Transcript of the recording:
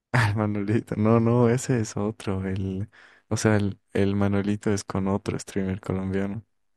Ah, el Manolito. No, no, ese es otro. El, o sea, el, el Manolito es con otro streamer colombiano.